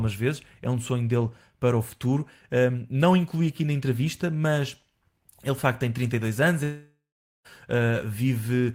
algumas vezes, é um sonho dele para o futuro. Um, não incluí aqui na entrevista, mas ele, de facto, tem 32 anos, uh, vive,